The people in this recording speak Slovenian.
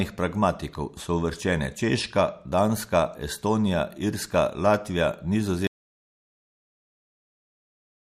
pragmatikov so uvrščene Češka, Danska, Estonija, Irska, Latvija, Nizozemska,